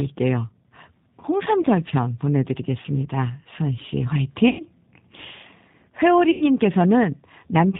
드릴게요. 홍삼절편 보내드리겠습니다. 수원씨 화이팅! 회오리님께서는